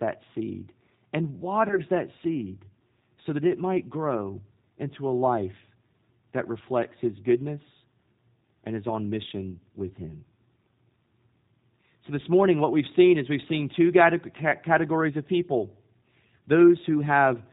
that seed, and waters that seed so that it might grow into a life that reflects His goodness and is on mission with Him. So, this morning, what we've seen is we've seen two categories of people those who have